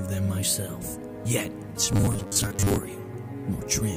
of them myself. Yet, it's more sartorial, more trim,